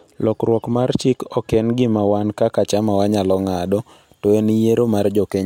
Lokruok mar chik ok en gima wan kaka chama wanyalo ng'ado - to en yiero mar Jo Kenya